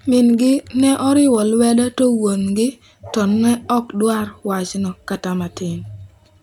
Min gi ne oriwe lwedo, to wuon gi to ne ok dwar wachno kata matin.